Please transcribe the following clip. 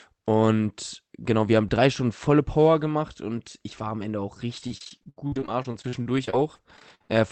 Und genau, wir haben drei Stunden volle Power gemacht und ich war am Ende auch richtig gut im Arsch und zwischendurch auch. Äh, vor